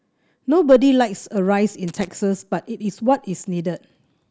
nobody likes a rise in taxes but it is what is needed